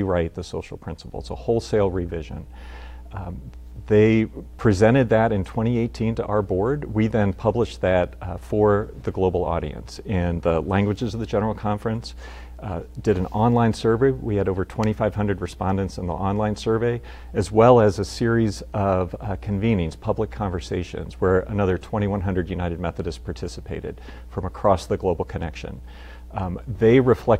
rewrite the social principles, a wholesale revision. Um, they presented that in 2018 to our board. We then published that uh, for the global audience in the languages of the General Conference uh, did an online survey. We had over 2,500 respondents in the online survey, as well as a series of uh, convenings, public conversations, where another 2,100 United Methodists participated from across the global connection. Um, they reflected